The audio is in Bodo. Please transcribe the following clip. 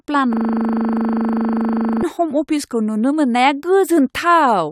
प्लानाव इन हम अफिसखौ नुनो मोननाया गोजोनथाव।